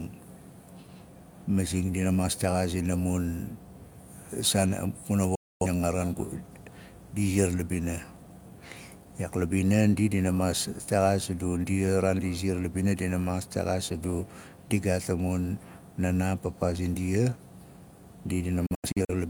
masing ndina maas.